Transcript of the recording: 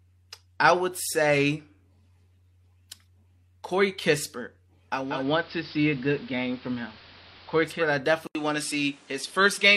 I would say Corey Kispert. I want to see a good game from him. Corey Kispert, I definitely want to see. His first game